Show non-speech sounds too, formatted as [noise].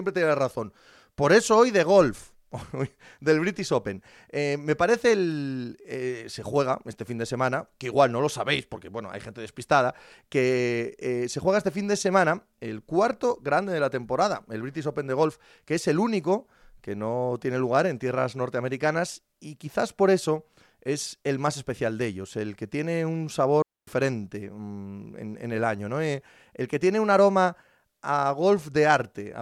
siempre tiene la razón. Por eso hoy de golf, [laughs] del British Open. Eh, me parece el... Eh, se juega este fin de semana, que igual no lo sabéis, porque bueno, hay gente despistada, que eh, se juega este fin de semana el cuarto grande de la temporada, el British Open de golf, que es el único que no tiene lugar en tierras norteamericanas y quizás por eso es el más especial de ellos, el que tiene un sabor diferente mm, en, el año, ¿no? Eh, el que tiene un aroma a golf de arte, a